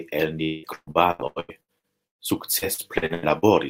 el niaj klubanoj, sukcesplene laboris